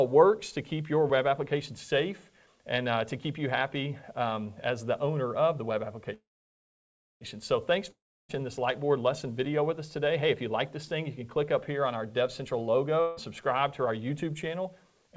works to keep your web application safe and uh, to keep you happy um, as the owner of the web application. So thanks for watching this Lightboard lesson video with us today. Hey, if you like this thing, you can click up here on our DevCentral logo subscribe to our YouTube channel,